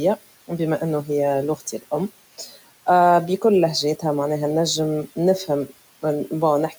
بما انو هي لغتي الام بكل لهجاتها معناها نجم نفهم bon نحكي